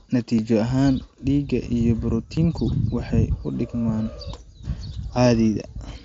Natiijo ahaan, dhiiga iyo borotiinku waxay u gudbaan kaadida.